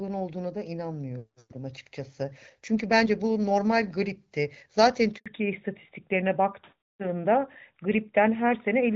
olduğuna da inanmıyorum açıkçası. Çünkü bence bu normal gripti. Zaten Türkiye istatistiklerine baktığımda gripten her sene 50